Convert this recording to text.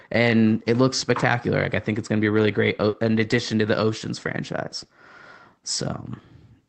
And it looks spectacular. Like I think it's gonna be really great. an addition to the Ocean's franchise, so.